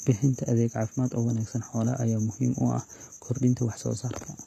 Bixinta adeeg caafimaad oo wanaagsan xoolaha ayaa muhiim u ah kordhinta wax soo saarka.